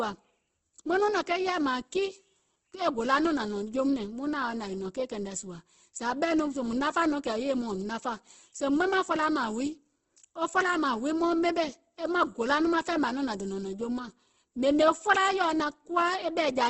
maŋ nɔŋ nɔ̀ŋ ke yɛɛ̀ mȧȧŋ kii, e gòla nɔŋ nȧŋ nɔ̀ŋ jeum nɛ̀ŋ, muŋ naȧŋ wa nȧwèè nɔ̀ŋ keì kɛnɛ sùȧ, zȧ mùŋ nafȧ nɔŋ kɛ̀ yèye mɔɔ̀ŋ nafȧ, sèè mùŋ ɓemȧŋ felaa mȧȧŋ huii, wo felaa mȧȧŋ huii mauŋ ɓemè maŋ fɛɛ̀mȧì nɔŋ nȧŋ dònȧŋ nɔ̀ŋ joum mȧŋ, yɛ̀mɛ̀ felaa nyȧŋ sùȧ wèè yèɔ kuwa ɓɛ̀ɛ̀jȧa wèè